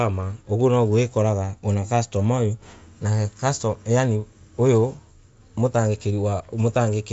wa ma uguo niguo wikoroga ana customer uyu na mutagikiri